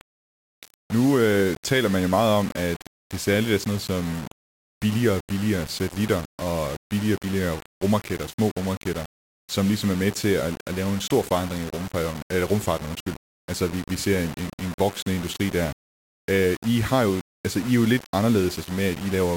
Nu øh, taler man jo meget om, at det særligt er sådan noget som billigere og billigere satellitter og billigere og billigere rumraketter, små rumraketter, som ligesom er med til at, at lave en stor forandring i rumfarten, eller rumfarten undskyld. Altså vi, vi ser en, en, en voksende industri der. Uh, I, har jo, altså, I er jo lidt anderledes altså med, at I laver